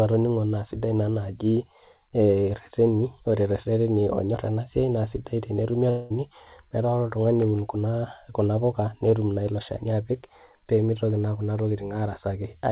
atoning'o naa sidai naa naaji ee rereteni.or too reteni oonyor ena siai naa sidai tenetumi olchani, metaa ore oltungani oun kuna puka, netum naa ilo shani apik, pee mitoki naa kuna tokitin aarasaki